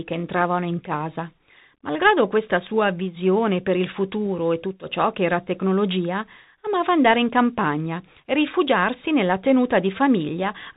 che entravano in casa. Malgrado questa sua visione per il futuro e tutto ciò che era tecnologia, amava andare in campagna e rifugiarsi nella tenuta di famiglia